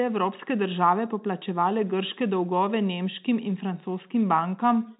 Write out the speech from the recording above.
evropske države poplačevale grške dolgove nemškim in francoskim bankam?